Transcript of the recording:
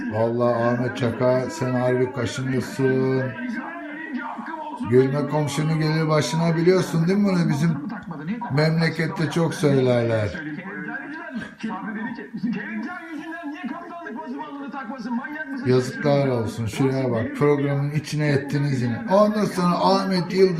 Valla Ahmet Çaka sen harbi kaşınıyorsun. Gülme komşunu gelir başına biliyorsun değil mi bunu bizim memlekette çok söylerler. Yazıklar olsun şuraya bak programın içine ettiniz yine. Ondan sonra Ahmet Yıldırım